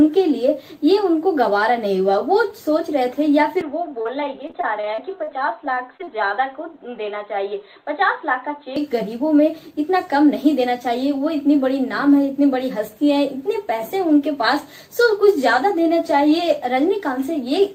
उनके लिए ये उनको गवारा नहीं हुआ वो सोच रहे थे या फिर वो बोलना ये चाह रहे हैं कि पचास लाख से ज्यादा को देना चाहिए पचास लाख का चेक गरीबों में इतना कम नहीं देना चाहिए वो इतनी बड़ी नाम है इतनी बड़ी हस्ती है इतने पैसे उनके पास सो कुछ ज्यादा देना चाहिए रजनीकांत से ये